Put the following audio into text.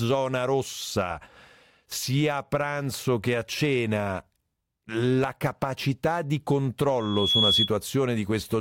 zona rossa, sia a pranzo che a cena, la capacità di controllo su una situazione di questo